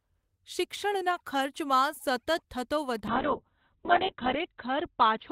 શિક્ષણના ખર્ચમાં સતત થતો વધારો, મને ખરેખર પાછો